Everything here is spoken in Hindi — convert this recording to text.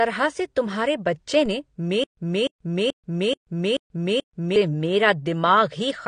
तरह से तुम्हारे बच्चे ने मेरी मेरा दिमाग ही